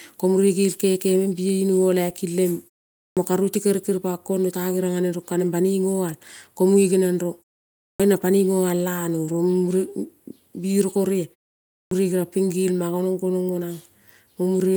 ko mure gel keke meng bie ineng go leki leme lamong karu ti kere kiri pang kong no ta geriong aneng rong kaneng banoi ingoial ko mue geniong rong oe nang panoi ngoal lano rong mure biroko rea mure geriong ping felma gonong gonong gonong onanga. Mo mure